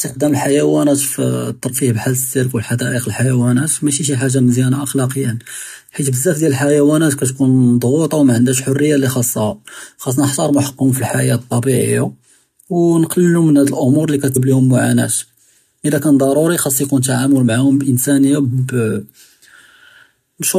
אִסְתִעְמַל אֶלְחַיַונַאת פִּי אֶלְטַרְפִּיָּה בְּחֵאל אֶסִּירְק וּחֲדַא'יִק אֶלְחַיַונַات מַשִּי שִי חַאגָּ'ה מְזְיַאנָה אֶתְ'לַאקִיָּان, חֵית בְּזַאף דִיַאל אֶלְחַיַונַات כּתְקוּן מְדַּעְטָּקָה וּמַעַנְדַּאש חֲרִיַּה לְחַאסְהָּה, חַאסְנַא נְחְתַארְמוּ חַקֶּהּוּם פִּי אֶלְחַיַاة אֶטְטַבִּיעִיָּה וּנְקַלְּלוּ מִן הַדּ אֶמוּר לִי כּתְסַבַּב לְהוּם מְעַאנָה אִלָא קָאן דַּרּוּרִי חַאס יְקוּן אֶלְתַּעַامֻל מְעַהּוּם בְּאִנְסָאנִיָּה